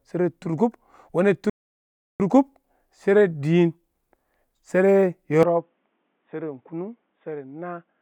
shɪdo tʊrkʊb wene tʊrkʊb shɛrɛ dɪɪn, shɪdo yɪrɪb sheran kʊnʊng sheran na shɪdo